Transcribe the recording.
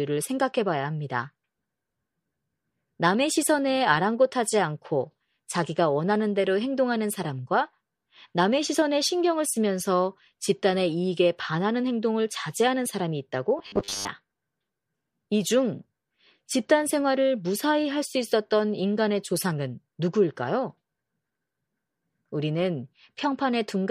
이유를 생각해 봐야 합니다. 남의 시선에 아랑곳하지 않고 자기가 원하는 대로 행동하는 사람과 남의 시선에 신경을 쓰면서 집단의 이익에 반하는 행동을 자제하는 사람이 있다고 해봅시다. 이중 집단 생활을 무사히 할 수 있었던 인간의 조상은 누구일까요? 우리는 평판에 둔감한